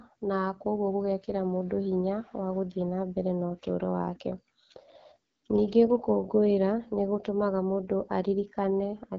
na koguo gũgekĩra mũndũ hinya wa gũthiĩ na mbere na ũtũro wake. Ningĩ gũkũngũĩra no gũtũmaga mũndũ aririkane